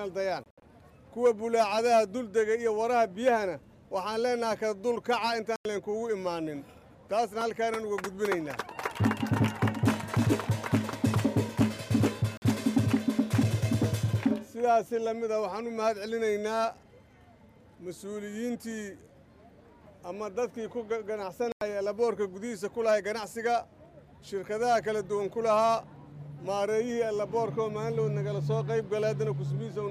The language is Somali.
meel dayaan kuwa bulaacadaha duldega iyo waraha biyahana waxaan leennaha ka dul kaca intaan leenkuugu imaanin taasna halkaanaan uga gudbinaynaa sidaasi lamida ah, waxaan u mahad celinaynaa mas-uuliyiintii ama dadkii ku ganacsanaya allaboorka gudihiisa ku lahay ganacsiga shirkadaha kala duwan ku lahaa maareeyihii allaboorka oo maalinlow nagala soo qayb gala haddana kusbihiisa uu